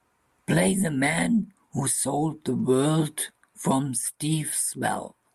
Play the man who sold the world from Steve Swell